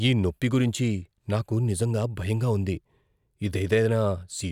ఈ నొప్పి గురించి నాకు నిజంగా భయంగా ఉంది. ఇదేదైనా